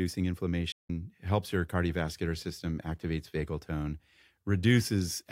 reducing inflammation, helps your cardiovascular system, activates vagal tone, reduces